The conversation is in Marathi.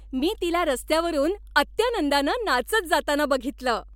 मी तिला रस्त्यावरून अत्यानंदानं नाचत जाताना बघितलं.